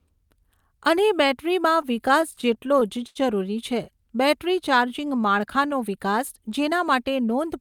અને બૅટરીમાં વિકાસ જેટલો જ જરૂરી છે. બૅટરી ચાર્જિંગ માળખાનો વિકાસ, જેના માટે